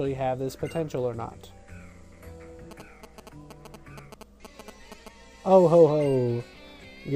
have this potential or not. Oh ho ho.